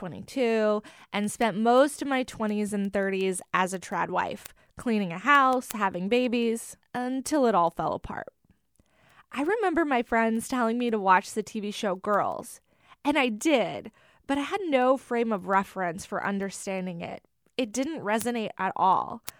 22 and spent most of my 20s and 30s as a trad wife, cleaning a house, having babies, until it all fell apart. I remember my friends telling me to watch the TV show Girls, and I did, but I had no frame of reference for understanding it. It didn't resonate at all.